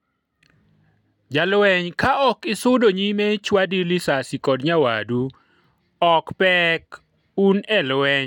jalweny ka ok isudo nyime chwadi lisasi kod nyawadu ok pek, un e lweny